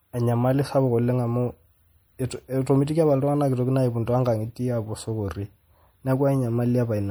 enyalamalai sapuk amu etomitikio apa iltunganak itoki naa aipung too nkangitiee apuo esokori niaku enyamali apa ina